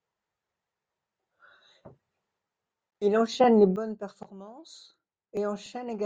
Il enchaîne les bonnes performances et enchaîne